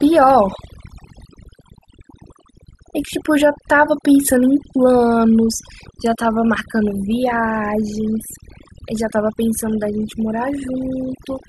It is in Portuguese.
pior? É que, tipo, eu já tava pensando em planos, já tava marcando viagens, eh, já tava pensando da gente morar junto.